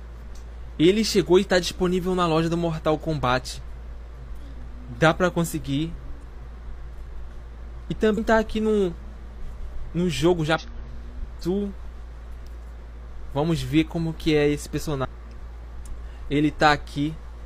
ele chegou e está disponível na loja do Mortal Kombat. Dá para conseguir e também tá aqui no, no jogo já possuo. Vamos ver como que é esse personagem. Ele tá aqui.